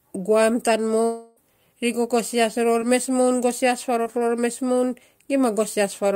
guam tan moun, ri gogsias ror, mes moun gosias faarof ror, mes moun gima gosias faarof